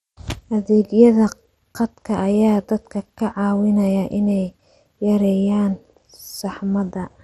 Adeegyada khadka ayaa dadka ka caawinaya inay yareeyaan saxmadda.